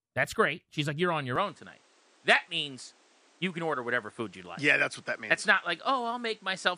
That's great. She's like, you're on your own tonight. That means you can order whatever food you like. Yeah, that's what that means. That's not like, oh, I'll make myself